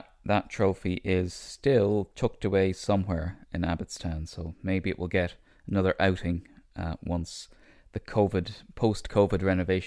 that trophy is still tucked away somewhere in Abbotstown. So maybe it will get another outing uh, once the COVID post COVID renovations